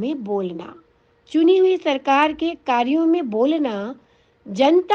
में बोलना चुनी हुई सरकार के कार्यों में बोलना जनता